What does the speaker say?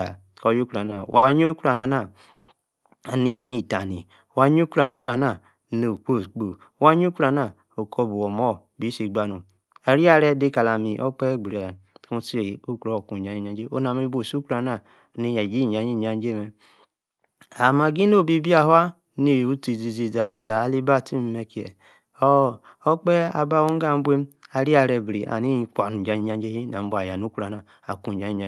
kor-yor ukro naa, wayi-ukro naa-ni itami, waa, ayie-ukro amaa, okposi-waa ayie ukro naa okor, buo-moor bi-si gbaa nom, arireeh de ka-la-mi okpehe, gbree kuu si ukro kwaa, ijan-jijajay oo-nam ibu si ukro amaa ayaa-ijan-jijajay mee, ama agi no bi-bua afua, ni-iwi. Utie izi-ziza ali-ibi attimme kiee orr-okpehe, aba wi-igo, abiem, arereeh, bree, ahaa-ni-nkwa ijajijajay shee na bua ayaa nu-uhor akwa-ijajijajay